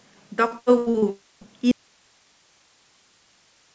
Doctor Wu